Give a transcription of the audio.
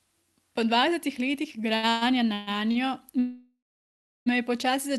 Po dvajsetih letih igranja nanjo me je počasi